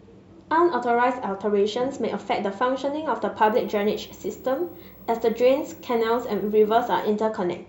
unauthorised alterations may affect the functioning of the public drainage system as the drains canals and rivers are interconnected